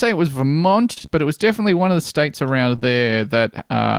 say it was Vermont, but it was definitely one of the states around there that uh,